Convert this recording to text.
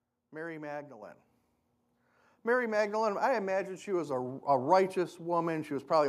Mary Magdalene. Mary Magdalene, I imagine she was a, a righteous woman. She was probably